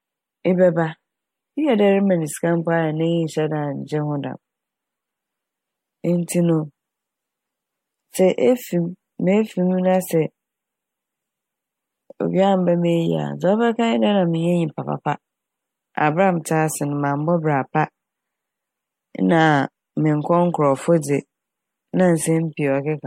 ebɛba, eyɛ dɛ erema ne sika mpo a n'enyi nnhyɛ daa nngye ho dɛm. Ntsi no sɛ efi m' mefi m' na sɛ obia ammba m'eyi a dza wɔbɛka nye dɛ mennyɛ nyimpa papa aber a metse ase n' mammbɔ bra pa nna a mennkɔ nkorɔfo dze na nsɛm pii a ɔkeka